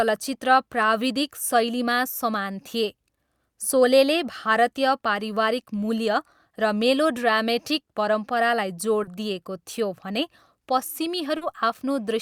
चलचित्र प्राविधिक शैलीमा समान थिए, शोलेले भारतीय पारिवारिक मूल्य र मेलोड्रामेटिक परम्परालाई जोड दिएको थियो भने पश्चिमीहरू आफ्नो